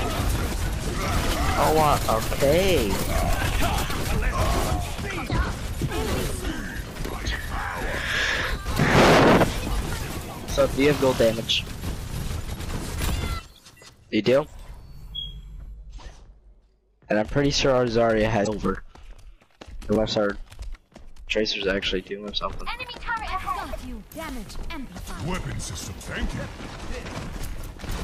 Hey. So, do you have gold damage? You do? And I'm pretty sure our Zarya has silver. Unless our Tracer's actually doing something. Enemy turret Damage ahead! Weapon system, thank you!